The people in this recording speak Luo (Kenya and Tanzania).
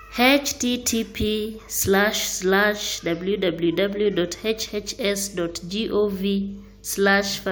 http://www.hhs.gov/familyhistory/